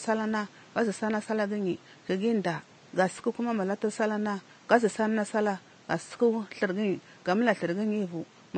sallahna ga siya sallana sallah gu sukuma thur giyi gu amuda thuru giyi ivu ma